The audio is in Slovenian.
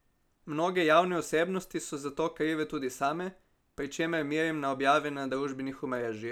Mnoge javne osebnosti so za to krive tudi same, pri čemer merim na objave na družbenih omrežjih.